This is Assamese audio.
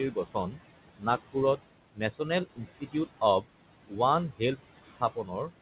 গঠন, নাগপুৰত national institute of one health স্থাপনৰ